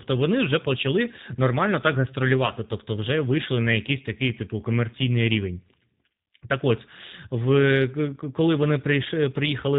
Тобто вони вже почали нормально так гастролювати, тобто вже вийшли на якийсь такий типу комерційний рівень. Так ось, в коли вони приїхали